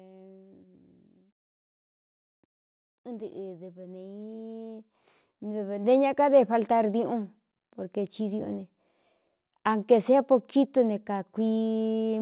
ɨɨɨdɨv nvntē ña káde faltar diuꞌún porkē ti diuꞌún ne anqē sēé po kítu ne kakuii